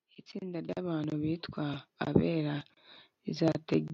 Itsinda ry’abantu bitwa “abera” rizategekana